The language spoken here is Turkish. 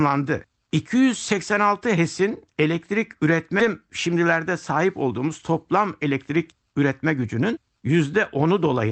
tamamlandı. 286 HES'in elektrik üretme bizim şimdilerde sahip olduğumuz toplam elektrik üretme gücünün %10'u dolayında.